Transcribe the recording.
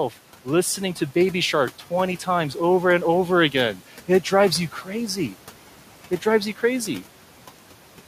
listening to Baby Shark 20 times over and over again. It drives you crazy. It drives you crazy.